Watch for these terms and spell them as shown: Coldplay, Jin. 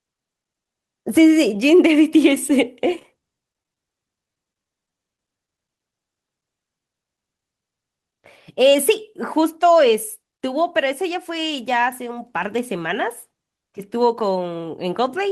Sí, sí, sí, Jin de BTS. Eh, sí, justo estuvo, pero eso ya fue ya hace un par de semanas que estuvo con en Coldplay